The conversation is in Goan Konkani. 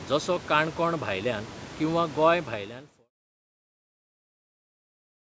जसो काणकोण भायल्यान किंवा गोंय भायल्यान फळ फळावळ किंवा भाजीपालो विकपाक